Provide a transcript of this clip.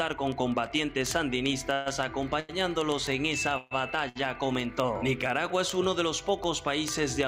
con combatientes sandinistas acompañándolos en esa batalla, comentó. Nicaragua es uno de los pocos países de América Latina